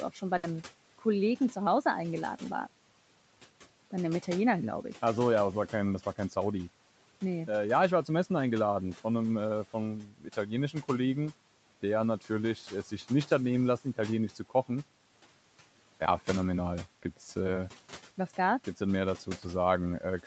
auch schon bei einem Kollegen zu Hause eingeladen war. Bei einem Italiener, glaube ich. Ach so, ja, das war kein, das war kein Saudi. Nee. Äh, ja, ich war zum Essen eingeladen von einem, äh, von italienischen Kollegen, der natürlich äh, sich nicht hat nehmen lassen, italienisch zu kochen. Ja, phänomenal. Gibt's, äh, Was gab? Gibt es denn mehr dazu zu sagen? Äh,